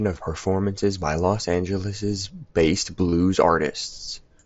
of performances by Los Angeles-based blues artists.